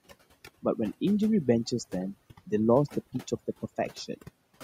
but when injury benches them they lose the pitch of the perfection